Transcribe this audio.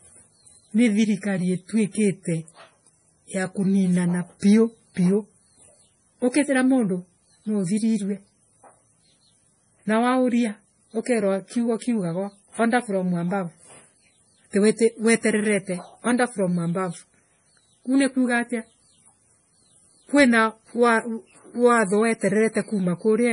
Ni thirikari itueketa ya kuninana piu piu. Ukethiira mundu nuuthirirue na wauria ukerwa kiugo kiugagwa ‘under from above’ atii wetererete’under from above’kuu ni kuuga atia kwina watho wetererete kuuma kuria